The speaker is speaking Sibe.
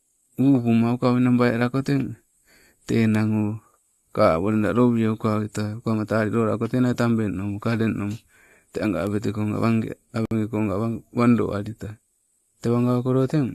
upuma ukaui nabai aloko teng, tee enang o kawa lowie ukawui towai, uka uma tee lalii lolauko tenia tabeng nomo kaleng nomo te anga, awetekonga wando alito, tewa gawakolo eng,